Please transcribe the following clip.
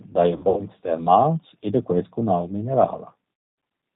daja bogns termals e da quels cun aua minerala.